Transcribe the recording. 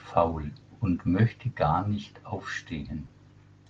faul. Und möchte gar nicht aufstehen.